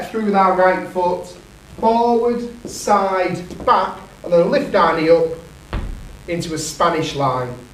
through with our right foot, forward, side, back, and then lift our knee up into a Spanish line.